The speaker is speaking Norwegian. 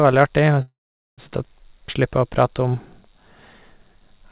var veldig artig, å sitte og slippe å prate om,